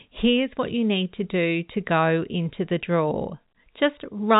Here's what you need to do to go into the draw just write